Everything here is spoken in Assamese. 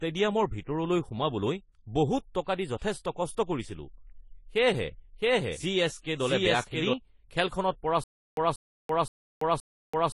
ষ্টেডিয়ামৰ ভিতৰলৈ সোমাবলৈ বহুত টকা দি যথেষ্ট কষ্ট কৰিছিলোঁ, সেয়েহে চি.এছ.কে. দলে বেয়া খেলি খেলখনত পৰাস্ত